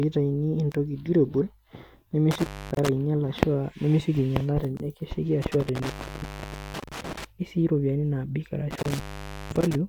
eitayuni etoki durable nemesioki ainyial ashu ah nemesioki ainyiala teneaku keshaiki esii ropiyani naapik value